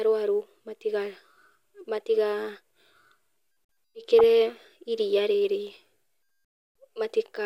memarwaru matiga matigekĩre iria rĩrĩ,